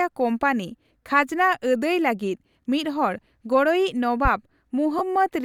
company ᱠᱷᱟᱡᱱᱟ ᱟᱹᱫᱟᱹᱭ ᱞᱟᱹᱜᱤᱫ ᱢᱤᱫᱦᱚᱲ ᱜᱚᱲᱚᱭᱤᱪ ᱱᱚᱣᱟᱵᱽ, ᱢᱩᱦᱚᱢᱽᱢᱚᱫ